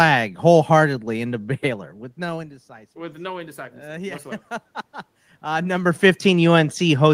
flag wholeheartedly into Baylor with no indecisiveness. With no indecisiveness. Uh, yeah. uh, number 15, UNC